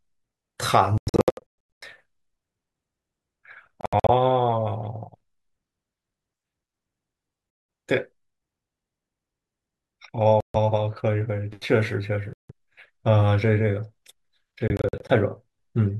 毯子，哦，对，哦哦哦，可以可以，确实确实，啊、这这个这个太软了，嗯